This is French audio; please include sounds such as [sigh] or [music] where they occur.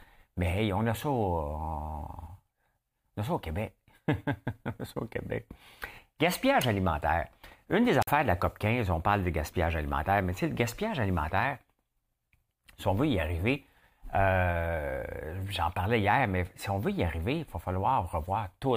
Mais hey, on a ça au, Québec. [laughs] ça Québec. Gaspillage alimentaire. Une des affaires de la COP 15, on parle de gaspillage alimentaire, mais tu le gaspillage alimentaire, si on veut y arriver, euh, j'en parlais hier, mais si on veut y arriver, il va falloir revoir toutes